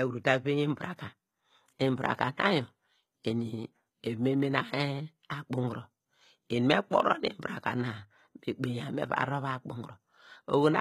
kuru ta verve nbraka, nbraka yor eni eva me mene akpunguro, eni me kporum nbraka na, me kpeinya me va towve akpunguro, oho nu